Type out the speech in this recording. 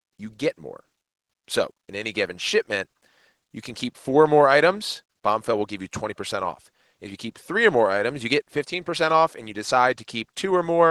you get more. So, in any given shipment, you can keep four more items, Bombfell will give you 20% off. If you keep three or more items, you get 15% off, and you decide to keep two or more,